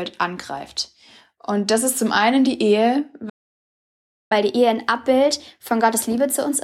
angreift? Und das ist zum einen die Ehe, weil die Ehe ein Abbild von Gottes Liebe zu uns